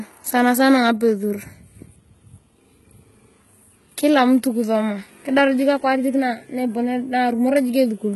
sanasana ngapesur kila mtu kisoma kidaur jik akwaar nioponere nierumoria jik esukul.